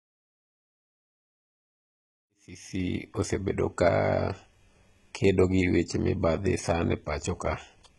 Duol mo duol mar EACC kosebedo ka kedo gi weche mibadhi sana